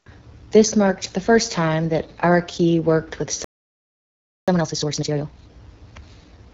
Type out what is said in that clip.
This marked the first time that Araki worked with someone else's source material.